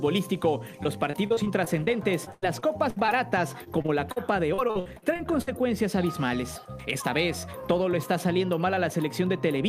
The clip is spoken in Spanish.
futbolístico, los partidos intrascendentes y las copas baratas, como la Copa de Oro, traen consecuencias abismales. Esta vez, todo lo está saliendo mal a la selección de Televisa.